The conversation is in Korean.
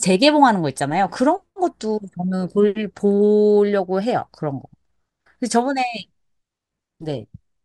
재개봉하는 거 있잖아요. 그런 것도 저는 볼, 보려고 해요. 그런 거. 근데 저번에 네.